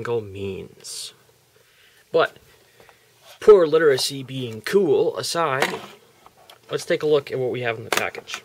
means. But, poor literacy being cool aside, Let's take a look at what we have in the package.